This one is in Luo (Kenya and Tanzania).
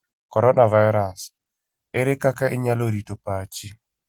Coronavirus: Ere kaka inyalo rito pachi?